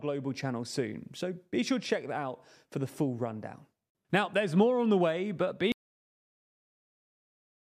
Global channel soon, so be sure to check that out for the full rundown. Now, there's more on the way, but be